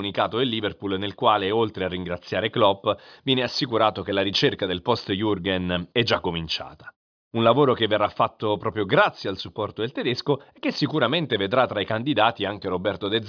comunicato del Liverpool nel quale, oltre a ringraziare Klopp, viene assicurato che la ricerca del post Jürgen è già cominciata. Un lavoro che verrà fatto proprio grazie al supporto del tedesco e che sicuramente vedrà tra i candidati anche Roberto De